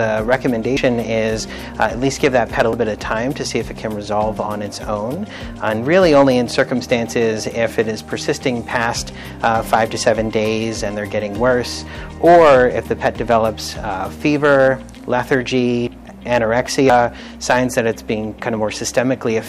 the recommendation is uh, at least give that pet a little bit of time to see if it can resolve on its own, and really only in circumstances if it is persisting past uh, five to seven days and they're getting worse, or if the pet develops uh, fever, lethargy, anorexia, signs that it's being kind of more systemically